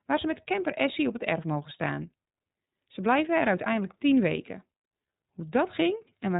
waar ze met camper Essie op het erf mogen staan. Ze blijven er uiteindelijk tien weken. Hoe dat ging en waar